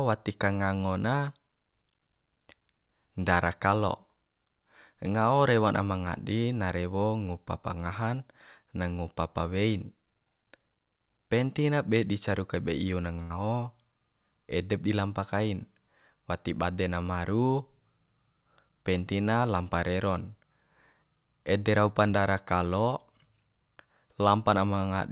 wati kangango na ndara kalo ngao rewon aima ngadi na rewo ngupa ba ngahan na ngupa pa wein penti na be di caru kai ba iu na ngao edep di lampa kain wati bade na maru pentina lampa reron ede raupa ndara kalo lampa na ima